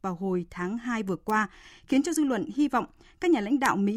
vào hồi tháng 2 vừa qua, khiến cho dư luận hy vọng các nhà lãnh đạo Mỹ